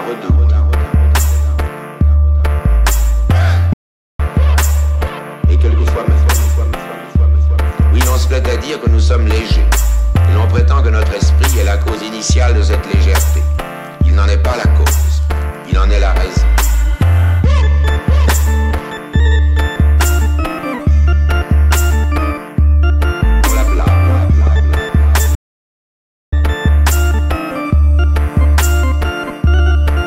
redoute. Et que quelquefois, oui, on se plaît à dire que nous sommes légers. Et l'on prétend que notre esprit est la